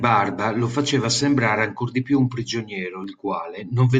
barba lo faceva sembrare ancora di più un prigioniero il quale non